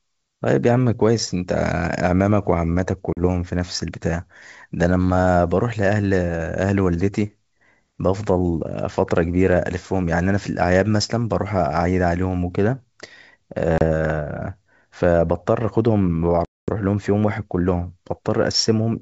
طيب يا عم كويس انت اعمامك وعماتك كلهم في نفس البتاع ده أنا لما بروح لاهل اهل والدتي بفضل فترة كبيرة ألفهم يعني أنا في الأعياد مثلا بروح أعيد عليهم وكده آه فبضطر اخدهم ما بعرفش اروح لهم في يوم واحد كلهم بضطر اقسمهم